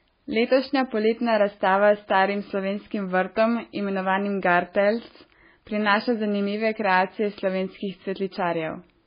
Letošnja poletna razstava s starim slovenskim vrtom, imenovanim gartelc, prinaša zanimive kreacije slovenskih cvetličarjev.